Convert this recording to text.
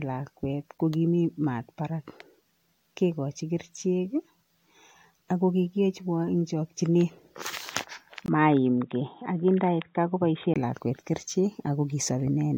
lakwet ko kimi maat barak, kekochi kerichek ii, ako kikiyoiwo eng chokchinet maimkei ak kii ndait gaa koboisie lakwet kerichek ako kisop inendet.